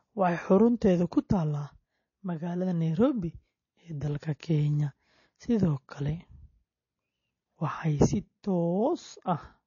waxay xarunteedu ku taallaa magaalada Nairobi ee dalka Kenya, sidoo kalena waxay si toos ah